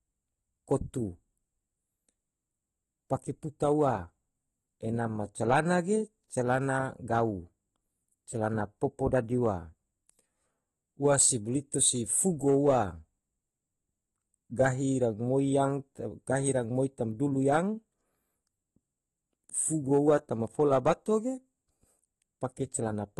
kotu pake puta ua ena ma calana ge calana gau calana popo dadi ua, ua si blito si fugo ua gahi rak moi yang gahi rak moi tam dulu yang fugo ua tama fola bato ge pake celana